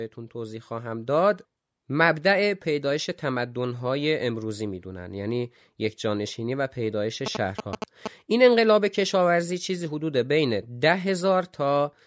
بهتون توضیح خواهم داد مبدع پیدایش تمدنهای امروزی میدونن یعنی یک جانشینی و پیدایش شهرها این انقلاب کشاورزی چیزی حدود بین ده هزار تا